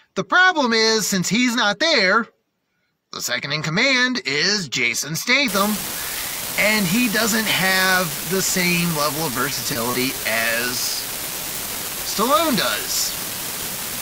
The problem is, since he's not there, the second in command is Jason Statham, and he doesn't have the same level of versatility as Stallone does.